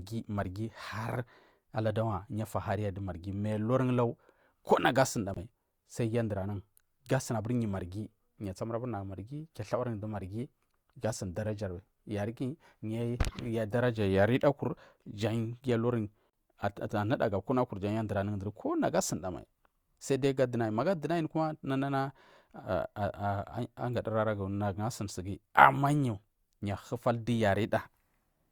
marghi har aladagwa yu atahariya du marghi ma yu ulargu ulagu ko nagu asunda mai sai giu adur anun gadubari nagu marghi kiu athawar du marghi ga asun daragari yari guyi ya darajari yaridakur jan giu ulargu jan ya adur anugu sai dai ga adunai magu adunai kuma nagu asuni angaduri aragu nagu asuni suguyu yu ahutal du yarida